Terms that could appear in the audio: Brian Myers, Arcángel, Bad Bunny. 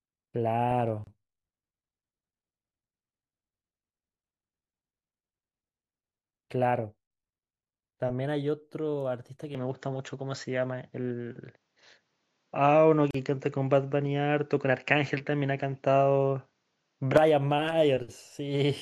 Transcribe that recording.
claro, claro. También hay otro artista que me gusta mucho, ¿cómo se llama? Ah, uno que canta con Bad Bunny harto, con Arcángel también ha cantado. Brian Myers, sí.